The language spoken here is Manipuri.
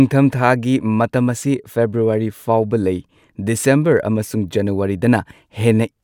ꯏꯪꯊꯝꯊꯥꯒꯤ ꯃꯇꯝ ꯑꯁꯤ ꯐꯦꯕ꯭ꯔꯨꯋꯥꯔꯤ ꯐꯥꯎꯕ ꯂꯩ꯫ ꯗꯤꯁꯦꯝꯕꯔ ꯑꯃꯁꯨꯡ ꯖꯅꯨꯋꯥꯔꯤꯗꯅ ꯍꯦꯟꯅ